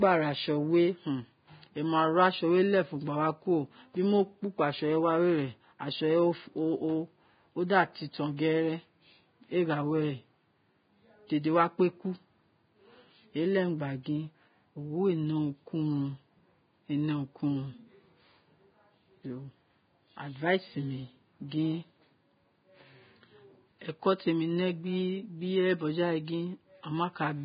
gba ra eso we mo ma ro aso we gba wa kuro de mi kpu kpu aso we ren, aso we da titon gere, ee gha were, dede wa kpe ku, eyi ee leghe mi gba gin, we e ne urun ki urun, wee ne urun ki urun, aduise mi gin eko te mi gbe ireye bojo ghawe, ama ka.